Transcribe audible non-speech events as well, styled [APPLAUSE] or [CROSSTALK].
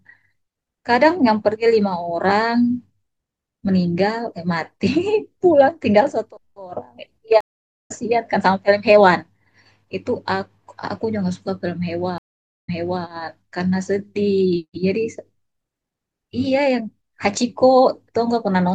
Kadang yang pergi lima orang meninggal, eh, mati, [LAUGHS] pulang tinggal satu orang. Ya, kasihan kan sama film hewan. Itu aku aku juga gak suka film hewan karena sedih. Jadi Iya, yang Hachiko itu nggak pernah